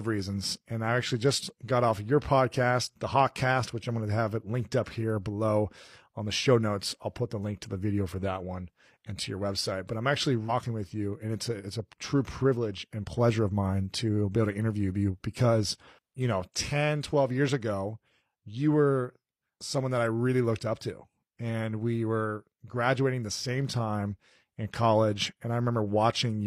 of reasons. And I actually just got off of your podcast, the Hawkcast, which I'm going to have it linked up here below on the show notes. I'll put the link to the video for that one and to your website. But I'm actually talking with you, and it's a it's a true privilege and pleasure of mine to be able to interview you because you know 10, 12 years ago you were someone that I really looked up to. And we were graduating the same time in college. And I remember watching